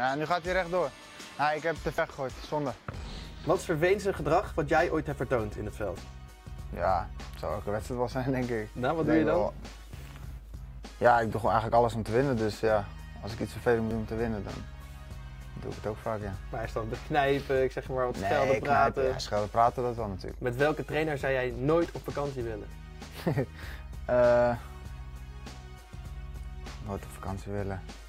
ja, nu gaat hij rechtdoor. Ja, ah, ik heb te ver gegooid, zonde. Wat is verwezen gedrag wat jij ooit hebt vertoond in het veld? Ja, het zou elke wedstrijd wel zijn, denk ik. Nou, wat doe je dan? Ja, ik doe gewoon eigenlijk alles om te winnen. Dus ja, als ik iets vervelend moet doen om te winnen, dan doe ik het ook vaak, ja. Maar is de knijpen, ik zeg maar wat nee, schelden praten? ja, schelden praten, dat wel natuurlijk. Met welke trainer zou jij nooit op vakantie willen? uh, nooit op vakantie willen?